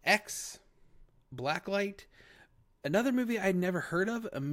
X, Blacklight, another movie i had never heard of, A